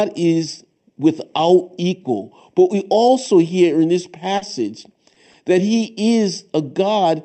is without equal, but we also hear in this passage that He is a God